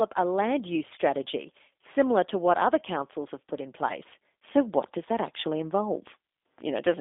a land use strategy similar to what other councils have put in place. So, what does that actually involve? you know, it doesn't